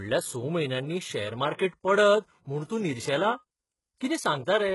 फुडल्या स म्हयन्यांनी शॅर मार्केट पडत म्हूण तूं निर्शेला? कितें सांगता रे?